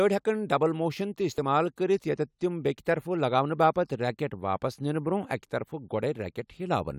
ہٮ۪کَن double motion تہِ استعمال کٔرِتھ، یتیٚتھ تِم بیٛکہِ طرفہٕ لگاونہٕ باپتھ ریکٹ واپس نِنہٕ برٛونٛہہ اَکہِ طرفہٕ گۄڈٕے ریکٹ ہِلاوَن۔